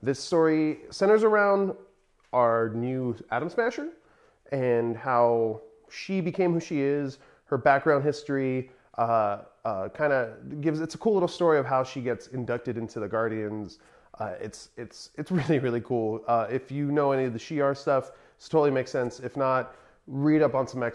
this story centers around our new Atom Smasher and how she became who she is, her background history, uh, uh, kind of gives, it's a cool little story of how she gets inducted into the Guardians. Uh, it's, it's, it's really, really cool. Uh, if you know any of the Shi'ar stuff, so totally makes sense. If not, read up on some